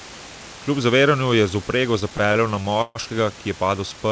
Kljub zaviranju je z vprego zapeljal na moškega, ki je padel s